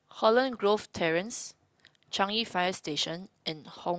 Holland Grove Terrace Changi Fire Station and Hong